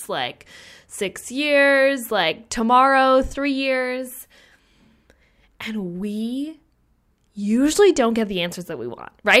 like 6 years, like tomorrow 3 years? And we usually don't get the answers that we want, right?